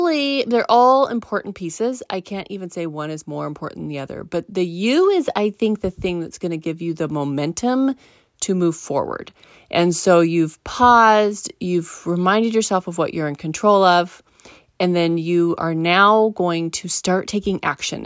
they're all important pieces. I can't even say one is more important than the other, but the U is, I think, the thing that's going to give you the momentum to move forward. And so you've paused, you've reminded yourself of what you're in control of, and then you are now going to start taking action.